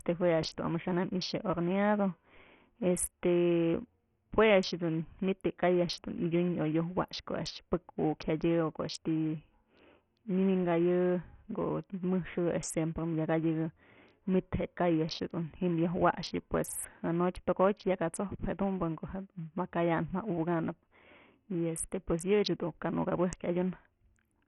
este jue a'ax dun amaxa'an am i'ixë horneado este jue a'ax jedun, myt yë ka'ay a'ax dun yëdyun o yajwaxë ko'o a'ax pëk uk jyadyë o ko'o a'ax nyëwi'inkayë ko'o mëj xë a'ax siemprëm yë jadyë myt je'e ka'ay a'ax jedun ji'im jadun yaj waxyë pues jënotyë tokotyë yak at'sop jedunbë ko'o jedun ja'a kayanëp ja'a ukanëp y este pues yëch dun kë nuk abëjkyë adyun.